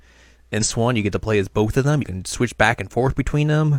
in this one. You get to play as both of them. can switch back and forth between them.